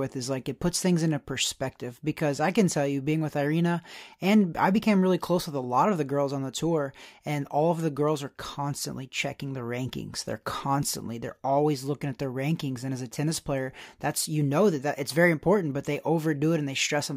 with is like it puts things into perspective because i can tell you being with irina and i became really close with a lot of the girls on the tour and all of the girls are constantly checking the rankings they're constantly they're always looking at their rankings and as a tennis player that's you know that, that it's very important but they overdo it and they stress